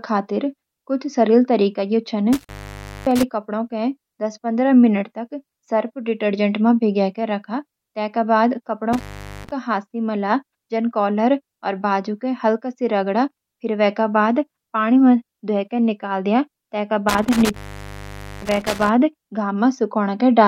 खातिर कुछ सरल तरीका यू छन: कपड़ो के दस -पंद्रह मिनट तक सर्फ डिटर्जेंट म भिगा के रखा। ते का बाद हाथ से मला जन कॉलर, और बाजू के हल्का सी रगड़ा, वे का बाद पानी म धोवे के निकाली दया, वे का बाद घाम म सुखोंन के